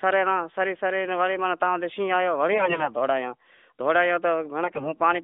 سرے رہاں سری سری وڑے ماناں تاں جو شینہں آیو وڑے ایئاں ناں دہوڑایانتے، دہوڑایانتے کہ بھائی ہوں پانڑی